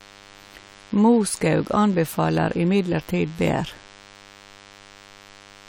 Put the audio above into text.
Moskaug anbefaler imidlertid bær.